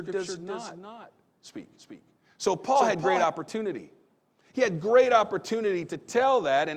scripture does not speak. So Paul had great opportunity. He had great opportunity to tell that and